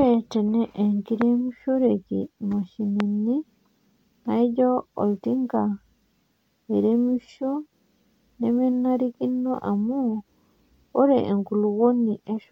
teneiremishoreki mashinini naijio oltinka oiremisho nemenarikino amu ore enkulupuoni